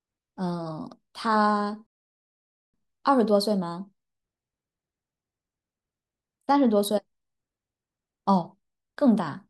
嗯，他二十多岁吗？三十多岁？哦，更大，